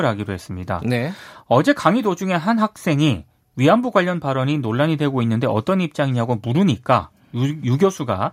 하기로 했습니다. 네. 어제 강의 도중에 한 학생이 위안부 관련 발언이 논란이 되고 있는데 어떤 입장이냐고 물으니까 유, 교수가